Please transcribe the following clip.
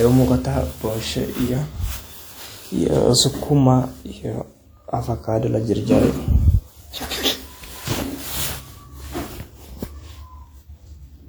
iga muqataa, bosha iyo sukuma iyo afakada lajar jare.